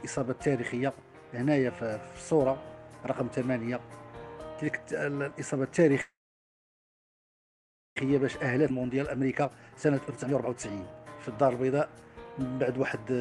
الاصابه التاريخيه هنايا في الصوره رقم 8 تلك الاصابه التاريخيه باش أهلات المونديال امريكا سنه 1994 في الدار البيضاء من بعد واحد